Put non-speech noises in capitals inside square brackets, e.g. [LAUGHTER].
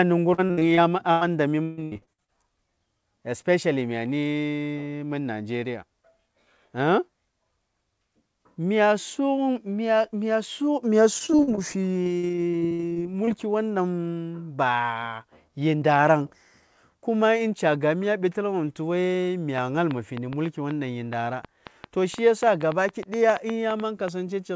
nə gərwon ɗaŋ aman nda mi mən ɗi, especially myani mən Najeriya. My su:gən-my su:gən-my su:gən mə fi [HESITATION] mulki won ɗaŋ ba nə ndaraŋ-yi nda:raŋ, kuma in ca gam my ɓitaləm tu wai mya ngal mə fi nə mulki won ɗaŋyi nda:ra. To shi yasa gaba daya in ya man kasance